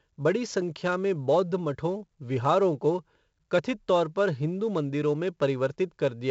बड़ी संख्या में बौद्ध मठों विहारों को कथित तौर पर हिंदू मंदिरों में परिवर्तित कर दिया